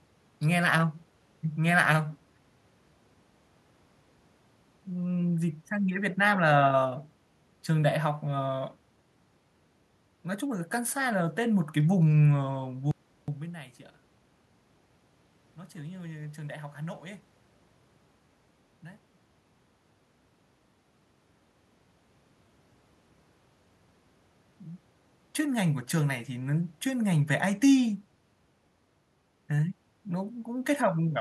nghe lạ không nghe lạ không Ừm, dịch sang nghĩa Việt Nam là trường đại học ờ, nói chung là Kansai là tên một cái vùng ờ, vùng vùng bên này chị ạ nó chỉ như, như trường đại học Hà Nội ấy đấy chuyên ngành của trường này thì nó chuyên ngành về IT đấy nó cũng kết hợp cả